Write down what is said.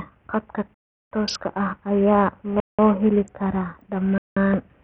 khadka tooska ah ayaa loo heli karaa dhammaan.